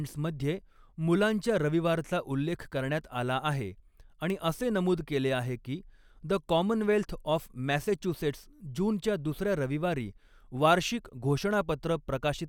इव्हेंट्समध्ये मुलांच्या रविवारचा उल्लेख करण्यात आला आहे आणि असे नमूद केले आहे की द कॉमनवेल्थ ऑफ मॅसॅच्युसेट्स जूनच्या दुसऱ्या रविवारी वार्षिक घोषणापत्र प्रकाशित